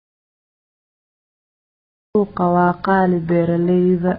suuqa waa qaali beeralayda.